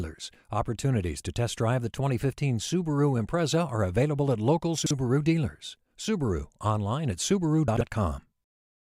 dealers. Opportunities to test drive the 2015 Subaru Impreza are available at local Subaru dealers. Subaru, online at Subaru.com.